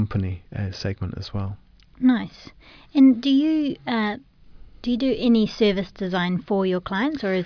company uh, segment as well. Nice. And do you uh, do you do any service design for your clients, or is